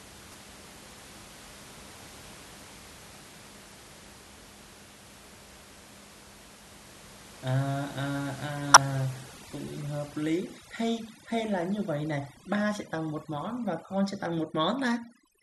à à à cũng hợp lý hay hay là như vậy này ba sẽ tặng một món và con sẽ tặng một món ta